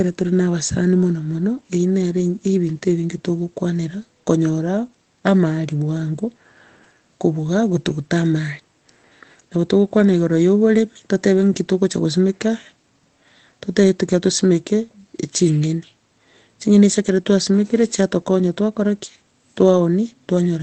ekero tore na abasani mono mono, eyio nere e- ebinto ebinge togokwanera, konyora amari bwango, kobuga kotuguta amari. Nabo togokwana igoro ya oboremi, totebe nki togocha kosimeka, totebe ekero tosimeke, ching'eni. Ching'eni echi ekero twasimekire chiatokonya twakora ki? Twaonia, twanyora